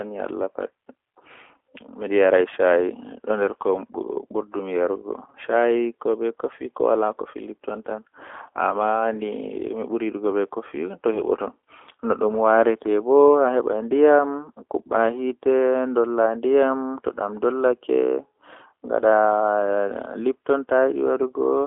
ko